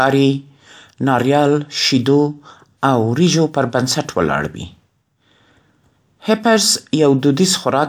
کاری، ناریال شیدو او وريجو پر بنسټ ولاړ دی. «هپرز» یو دودیز خوراک